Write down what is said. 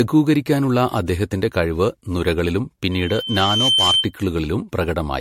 ലഘൂകരിക്കാനുള്ള അദ്ദേഹത്തിന്റെ കഴിവ് നുരകളിലും പിന്നീട് നാനോപാർട്ടിക്കിളുകളിലും പ്രകടമായി.